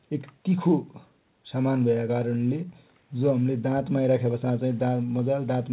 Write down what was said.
एक तिखो समान भया कारणले जो हमले दातमाई राख्यापाछा चाहि मजाले दातमा